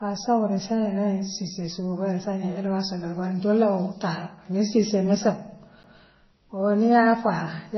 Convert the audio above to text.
saňee woo de ila ňiŋ siissee suboo wooleŋ saaňee elewaassool doroŋ bare ntool woo taa ňiŋ soossee messiŋoo woo niŋ yaa faa